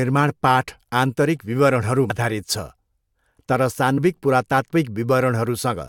पाठ आन्तरिक विवरणहरूमा आधारित छ तर सान्दर्भिक पुरातात्विक विवरणहरूसँग